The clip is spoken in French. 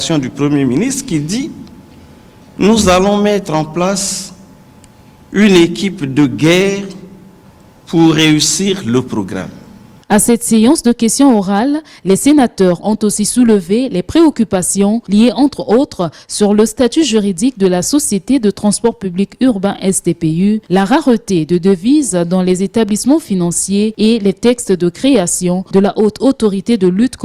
du Premier ministre qui dit Nous allons mettre en place une équipe de guerre pour réussir le programme. À cette séance de questions orales, les sénateurs ont aussi soulevé les préoccupations liées entre autres sur le statut juridique de la société de transport public urbain STPU, la rareté de devises dans les établissements financiers et les textes de création de la haute autorité de lutte